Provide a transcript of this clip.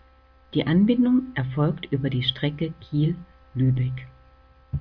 Die Anbindung erfolgt über die Strecke Kiel–Lübeck.